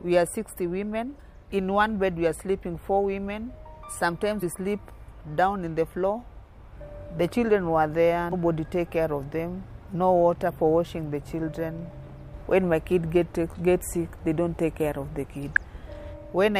we are 60 women. In one bed, we are sleeping four women. Sometimes we sleep down in the floor. The children were there, nobody take care of them. No water for washing the children. When my kid get, get sick, they don't take care of the kid. When